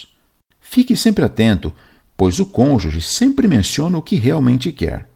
Fique sempre atento, pois o cônjuge sempre menciona o que realmente quer.